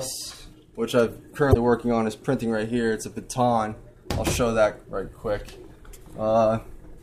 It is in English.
else, which I'm currently working on is printing right here. It's a baton. I'll show that right quick. Uh,